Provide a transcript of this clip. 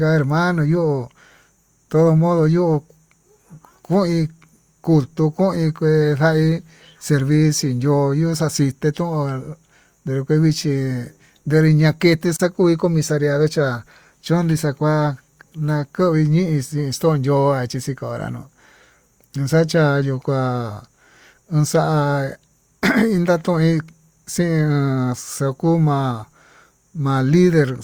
hermano yo'o todo modo yó koin kutu modo koin ke xain servicio ño'o, yuxaxite tón ndere kadii chí denre ñakete xakui comisarido cha choni xakua nakoni chixii xandoa chí xii konrá no'o ñoxachayo kuá unxa'a iin nratoin xin xakuu ma'a lider